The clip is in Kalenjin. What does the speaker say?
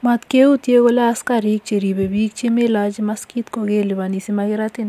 mat kee utie kole askarik cheripe bik che malachi maskit ko kelipani simakiratin